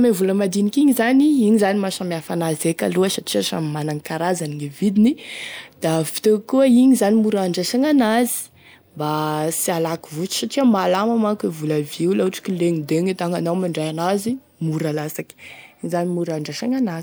ame vola madiniky igny zany igny zany e maha samihafa an'azy eky aloha satria samy managny e karazany e vidiny da avy teo koa igny zany e mora handraisagny an'azy mba sy halaky vosotry satria malama manko e vola vy io la ohatry ka legnindegny e tagnanao mandray an'azy mora lasaky igny zany e mora handraisagny an'azy.